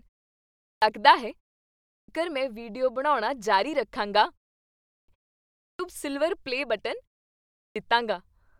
ਲੱਗਦਾ ਹੈ ਜੇਕਰ ਮੈਂ ਵੀਡੀਓ ਬਣਾਉਣਾ ਜਾਰੀ ਰੱਖਾਂਗਾ, ਸਿਲਵਰ ਪਲੇ ਬਟਨ" ਜਿੱਤਾਂਗਾ